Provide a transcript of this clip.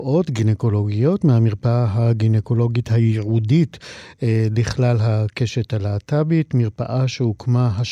רופאות גינקולוגיות מהמרפאה הגינקולוגית הייעודית לכלל הקשת הלהט"בית, מרפאה שהוקמה